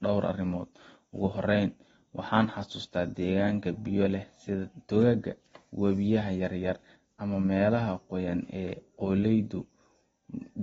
dhowr arrimood. Ugu horreyn, waxaan xasuustaa deegaanka biyo leh sida togagga, wabiyada yar yar, ama meelaha qoyan ee qoolleydu